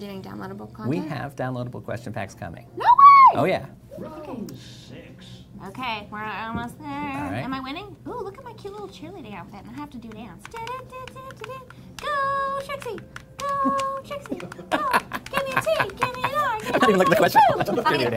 doing downloadable content? We have downloadable question packs coming. No way! Oh yeah. Okay. Okay, we're almost there. Right. Am I winning? Ooh, look at my cute little cheerleading outfit, and I have to do dance. Da, da, da, Go, Trixie! Go, Trixie! Go! Give me a T! Give me an R! Give me I'm not even looking at the question. cheerleader dance.